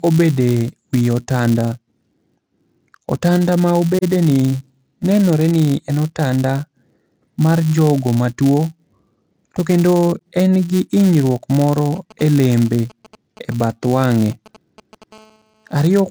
obedo e wi otanda. Otanda ma obedeni nenore ni en otanda mar jogo matuwo. To kendo en gi hinyruok moro e lembe,e bath wang'e. Ariyo